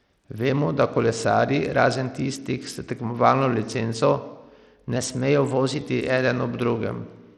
Vemo, da kolesarji, razen tistih s tekmovalno licenco, ne smejo voziti eden ob drugem.